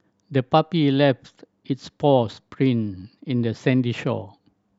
the puppy left its paws print in the sandy shore